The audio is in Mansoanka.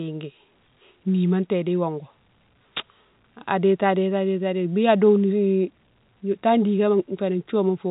sigui, nima tédi iwongou adéti- adéti- adéti- adéti bi déghoune si tagne dikema féni thiouwouma fougane,